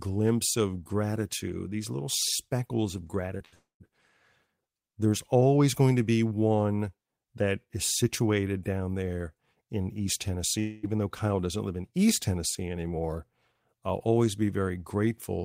glimpse of gratitude, these little speckles of gratitude, there's always going to be one that is situated down there in East Tennessee. even though Kyle doesn't live in East Tennessee anymore, I'll always be very grateful